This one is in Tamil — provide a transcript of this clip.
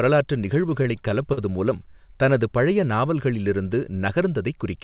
வரலாற்று நிகழ்வுகளைக் கலப்பது மூலம் தனது பழைய நாவல்களிலிருந்து நகர்ந்ததைக்